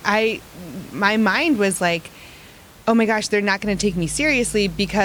I, my mind was like, oh my gosh, they're not going to take me seriously because